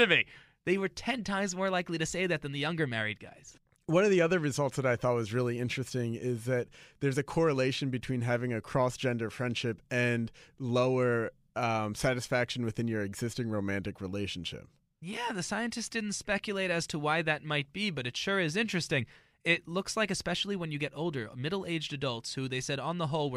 me. They were ten times more likely to say that than the younger married guys one of the other results that I thought was really interesting is that there's a correlation between having a cross gender friendship and lower um, satisfaction within your existing romantic relationship. Yeah, the scientists didn't speculate as to why that might be, but it sure is interesting. It looks like, especially when you get older, middle aged adults who they said on the whole were